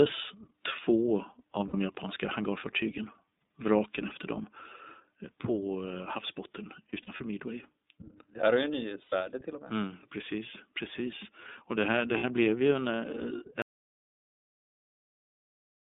två av de japanska hangarfartygen, vraken efter dem, på eh, havsbotten utanför Midway. Det här är ju nyhetsvärde till och med. Mm, precis, precis. Och det här, det här blev ju en,